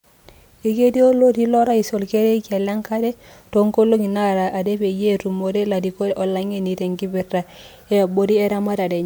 "Eketii olotii lorais olkerekia lenkare toonkolongi naara are peyie etumore larikok olang'eni tenkipirta eborata eramatare